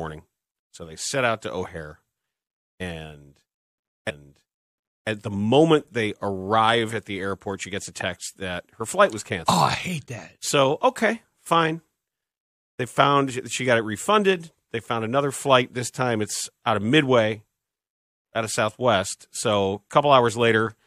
morning. So they set out to O'Hare and at the moment they arrive at the airport she gets a text that her flight was canceled. Oh, I hate that. So, okay, fine. They found she got it refunded. They found another flight. This time it's out of Midway, out of Southwest. So a couple hours later,